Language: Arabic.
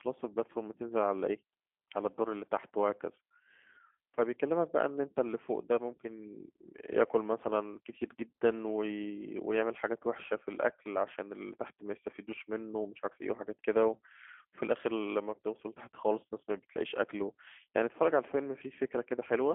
يخلصوا البلاتفورم تنزل على ايه على الدور اللي تحت وهكذا فبيكلمك بقى ان انت اللي فوق ده ممكن ياكل مثلا كتير جدا وي... ويعمل حاجات وحشة في الاكل عشان اللي تحت ما يستفيدوش منه ومش عارف ايه وحاجات كده و... وفي الاخر لما بتوصل تحت خالص ناس ما بتلاقيش اكله يعني اتفرج على الفيلم فيه فكرة كده حلوة